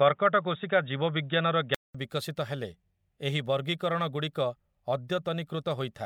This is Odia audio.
କର୍କଟ କୋଷିକା ଜୀବବିଜ୍ଞାନର ଜ୍ଞାନ ବିକଶିତ ହେଲେ, ଏହି ବର୍ଗୀକରଣଗୁଡ଼ିକ ଅଦ୍ୟତନୀକୃତ ହୋଇଥାଏ